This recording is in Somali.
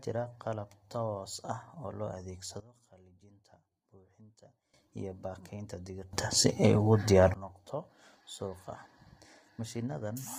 jira qalab toos ah oo loo adeegsado qalajinta, buuxinta, iyo baakaynta digirta si ay ugu diyaar noqoto suuqa. Mishiinadan